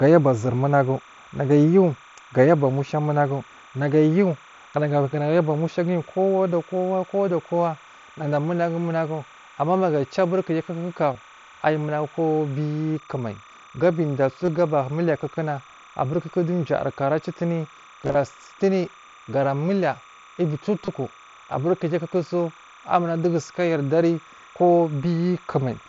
gay aba sur munagu nagu ayu gayaba musha munagu, nagu ayu gay aba mushaguyi kowa da kowa nada munagu munagu aburi maga a ciwu kujai ku kukam ayi munagu kowo bikumai gaba diyya su gaba miliya kuku na, aburi kuku du jayaku ara citini ga sutuni ga muliya uviyi towu tuku aburi ku jai kuku ayi munagu dugu suka jardar kowo biku mai